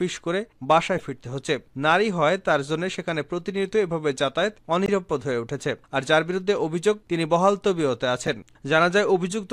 office করে বাসায় ফিরতে হচ্ছে নারী হয় তার জন্য সেখানে প্রতিনিয়ত এভাবে যাতায়াত অনিরাপদ হয়ে উঠেছে আর যার বিরুদ্ধে অভিযোগ তিনি বহাল তবিয়তে আছেন জানা যায় অভিযুক্ত